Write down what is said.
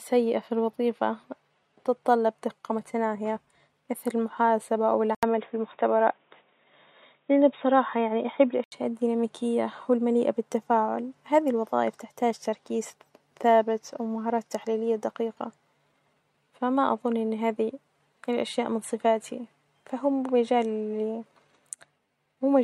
سيئة في الوظيفة تتطلب دقة متناهية مثل المحاسبة أو العمل في مختبرات لإني بصراحة أحب الأشياء الديناميكية والمليئة بالتفاعل هذه الوظائف تحتاج تركيز ثابت ومهارات تحليلية دقيقة، فما أظن إن هذه الأشياء من صفاتي فهو مو -مو